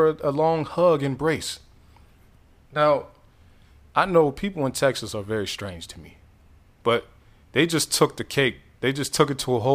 her a long hug embrace. Now, I know people in Texas are very strange to me, but they just took the cake. They just took it to a whole